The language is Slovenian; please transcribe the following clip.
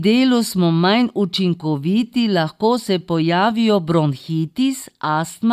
delu smo manj učinkoviti, lahko se pojavijo bronhitis, astma,